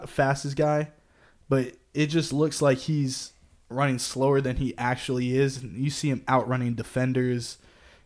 the fastest guy, but it just looks like he's running slower than he actually is. And you see him outrunning defenders